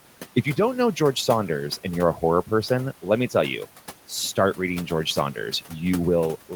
If you don't know George Saunders and you're a horror person, let me tell you, start reading George Saunders. You will